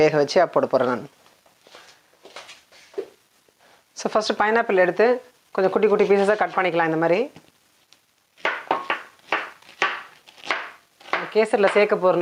வேக வச்சு போட போகிறேன் நான் ஸோ ஃபஸ்ட்டு பைனாப்பிள் எடுத்து கொஞ்சம் குட்டி குட்டி பீசஸாக கட் பண்ணிக்கலாம் இந்த மாதிரி கேசரில் சேர்க்க போகிறனால